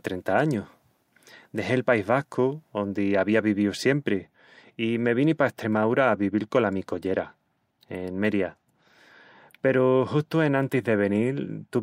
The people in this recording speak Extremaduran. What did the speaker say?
trenta añus, dexé el País Vascu, ondi avía vivíu siempri i me vini pa Estremaúra a vivil cola mi collera, en Méria. Peru justu enantis de venil, tuvi